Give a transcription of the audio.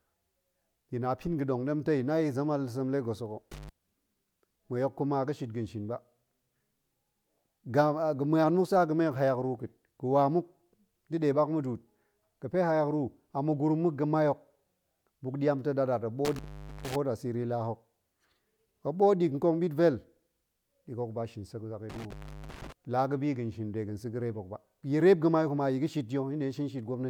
ya̱na pin ga̱ɗong ɗemtei mui hok kuma ga̱ nda̱ shit ga̱r, shin ba, ga̱ muan muk tsa ga̱me hok hayak ru ka̱a̱t, ga̱ wa muk da̱ ɗe ɓak mudu'ut, ga̱pe hayak ru, a ma̱gurum muk ga̱mai hok buk ɗiam ta̱ ɗatɗat muop ɓoot hoot asiri laa hok, muop ɓoot ɗik nkong ɓit vel, ɗik hok ba shinsek zakyit laa hok ga̱bi ga̱nshin dega̱n sa̱ ga̱reep hok ba, ya̱ reep ga̱mai hok ma ya̱ ga̱shit ya̱ ya̱ nɗe ya̱ shin shit gwopnati